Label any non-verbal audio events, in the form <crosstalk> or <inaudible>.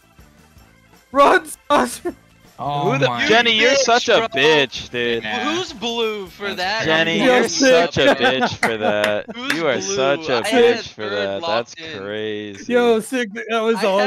Runs us. Oh the, my. Jenny, you're bitch, such a bro. bitch, dude. Yeah. Who's blue for that? Jenny, you're, such a bitch for <laughs> that. you are blue? such a I bitch for that. That's in. crazy. Yo, sick. That was I